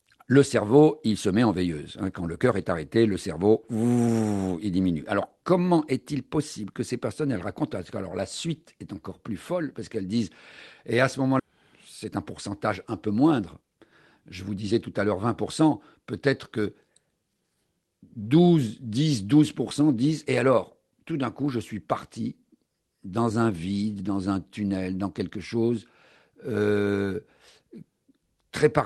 le cerveau, il se met en veilleuse. Hein. quand le cœur est arrêté, le cerveau, il diminue. Alors, comment est-il possible que ces personnes, elles racontent Alors, la suite est encore plus folle, parce qu'elles disent, et à ce moment-là, c'est un pourcentage un peu moindre. Je vous disais tout à l'heure 20%, peut-être que 12, 10, 12% disent, et alors, tout d'un coup, je suis parti dans un vide, dans un tunnel, dans quelque chose. Euh, très